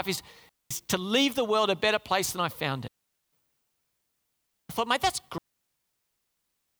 is, is to leave the world a better place than I found it. I thought, mate, that's